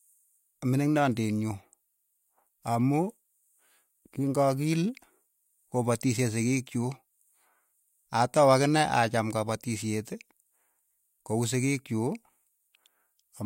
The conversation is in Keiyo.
mining ndoniit nyu amu kingakiil kopatishei sikiik chuk, atau akine achaam kapatisheet ko uu sikiik chu, amu